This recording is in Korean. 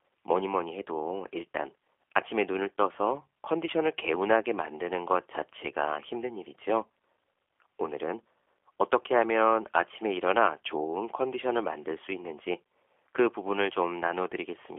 뭐니 뭐니 해도 일단 아침에 눈을 떠서 컨디션을 개운하게 만드는 것 자체가 힘든 일이죠. 오늘은 어떻게 하면 아침에 일어나 좋은 컨디션을 만들 수 있는지 그 부분을 좀 나눠드리겠습니다.